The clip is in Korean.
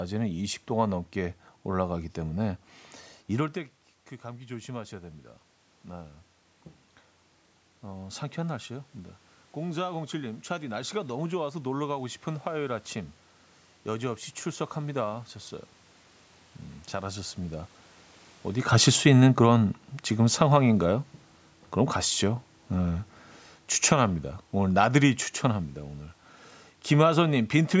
낮에는 20도가 넘게 올라가기 때문에 이럴 때 그 감기 조심하셔야 됩니다. 네. 어, 상쾌한 날씨요. 네. 0407님, 차디 날씨가 너무 좋아서 놀러 가고 싶은 화요일 아침 여지없이 출석합니다. 하셨어요. 음, 잘하셨습니다. 어디 가실 수 있는 그런 지금 상황인가요? 그럼 가시죠. 네. 추천합니다. 오늘 나들이 추천합니다. 오늘 김하선님, 빈틈이